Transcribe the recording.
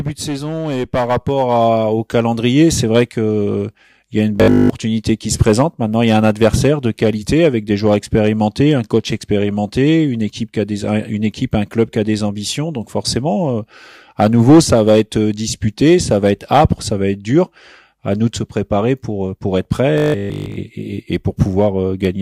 début de saison et par rapport au calendrier, c'est vrai que il y a une belle opportunité qui se présente. Maintenant, il y a un adversaire de qualité avec des joueurs expérimentés, un coach expérimenté, une équipe qui a une équipe, un club qui a des ambitions. Donc forcément, euh, à nouveau, ça va être disputé, ça va être âpre, ça va être dur à nous de se préparer pour, euh, pour être prêt et, pour pouvoir euh, gagner